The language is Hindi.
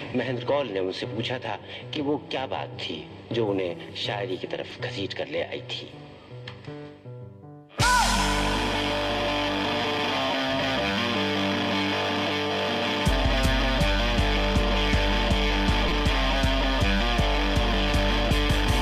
महेंद्र कौल ने उनसे पूछा था कि वो क्या बात थी जो उन्हें शायरी की तरफ घसीट कर ले आई थी